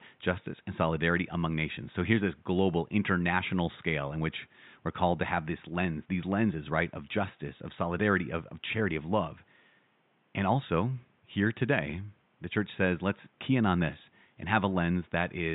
justice and solidarity among nations. So here's this global, international scale in which we're called to have this lens, these lenses, right, of justice, of solidarity, of, of charity, of love. And also, here today, the church says, let's key in on this and have a lens that